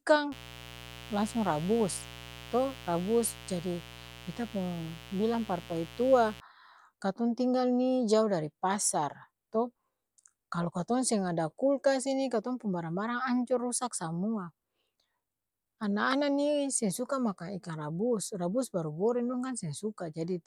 ikang, langsung rabus, to rabus jadi, beta pung bilang par paitua katong tinggal ni jao dari pasar to, kalo katong seng ada kulkas ini katong pung barang-barang ancor rusak samua ana-ana ni'e seng suka makang ikang rabus, rabus baru goreng dong kan seng suka, jadi